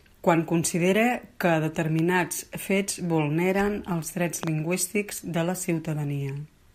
quan considere que determinats fets vulneren els drets lingüístics de la ciutadania.